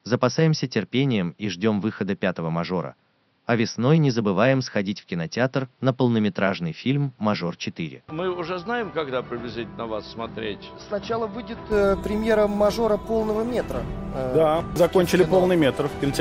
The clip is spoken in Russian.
запасаемся терпением и ждем выхода пятого мажора – а весной не забываем сходить в кинотеатр на полнометражный фильм «Мажор 4». Мы уже знаем, когда приблизительно вас смотреть? Сначала выйдет э, премьера «Мажора» полного метра. Э, да, закончили кино. полный метр, в